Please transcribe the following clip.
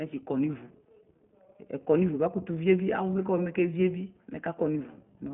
ɛtsikɔ nivʋ ɛkɔ nivʋ bʋa ɛbakutu viebi awli klaa o ɛbakutu viebi mɛkakɔ nivʋ mɛ